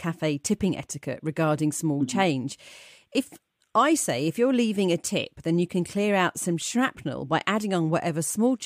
cafe tipping etiquette regarding small mm-hmm. change. If I say if you're leaving a tip, then you can clear out some shrapnel by adding on whatever small